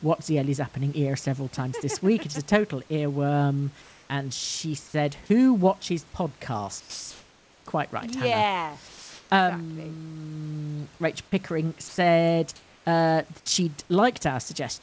What's the Ellie's Happening Ear several times this week. It's a total earworm. And she said, Who watches podcasts? Quite right, Hannah. Yeah. Exactly. Um, Rachel Pickering said uh, she'd liked our suggestion